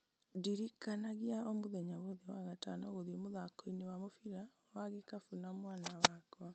ndirikanagia o mũthenya wothe wa gatano gũthiĩ mũthako-inĩ wa mũbira wa gĩkabu na mwana wakwa